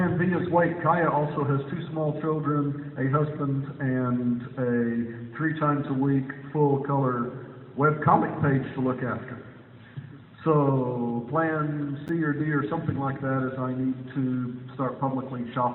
B is wait, Kaja also has two small children, a husband, and a three times a week full color web comic page to look after. So plan C or D or something like that is I need to start publicly